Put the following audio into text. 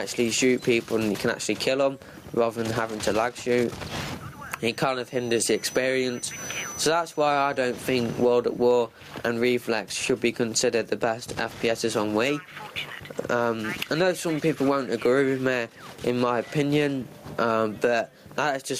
actually shoot people and you can actually kill them rather than having to lag shoot. It kind of hinders the experience. So that's why I don't think World at War and Reflex should be considered the best FPSs on Wii. Um, I know some people won't agree with me, in my opinion, um, but that is just